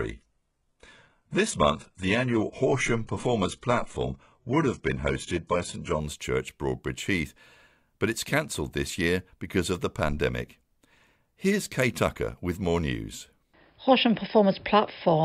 This month, the annual Horsham Performers Platform would have been hosted by St John's Church, Broadbridge Heath, but it's cancelled this year because of the pandemic. Here's Kay Tucker with more news. Horsham Performers Platform